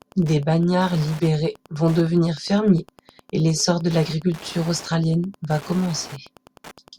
Des bagnards libérés vont devenir fermiers et l'essor de l'agriculture australienne va commencer.